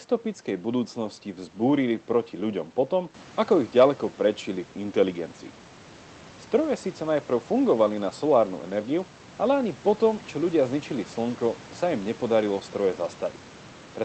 dystopickej budúcnosti vzbúrili proti ľuďom potom, ako ich ďaleko prečili v inteligencii. Stroje síce najprv fungovali na solárnu energiu, ale ani potom, čo ľudia zničili slnko, sa im nepodarilo stroje zastaviť.